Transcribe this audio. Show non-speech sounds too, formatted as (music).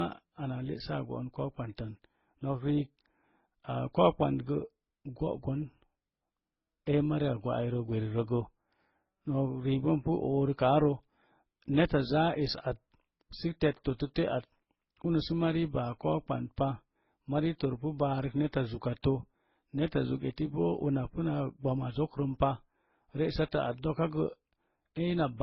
ana le'sa go'on kou ɓautan nok riik (hesitation) kou ɓantgə go'gon emariya gwa'ai gwerirəgə nok riig ipu orukarə netaza esat sə tet totə te'at uno sə mari baa kou ɓant pa mari torpu barək neta zukatto, una puna ɓoma zokrəmpa re'sataat doka gə ina